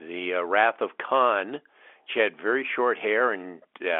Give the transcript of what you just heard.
The uh, Wrath of Khan. She had very short hair, and uh, I